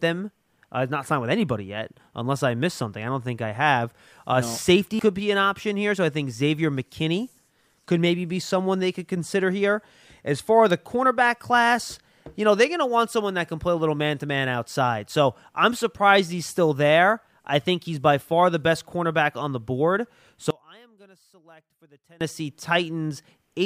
them. Uh, not signed with anybody yet, unless I missed something. I don't think I have. Uh, no. Safety could be an option here, so I think Xavier McKinney could maybe be someone they could consider here. As far as the cornerback class, you know, they're going to want someone that can play a little man to man outside. So I'm surprised he's still there. I think he's by far the best cornerback on the board. So I am going to select for the Tennessee Titans